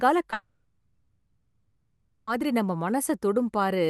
மாதிரி நம்ம மனச தொடும் பாரு